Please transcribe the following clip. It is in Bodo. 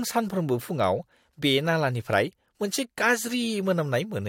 सानफ्रोमबो फुंआव बे नालानिफ्राय मोनसे गाज्रि मोनामनाय मोनो।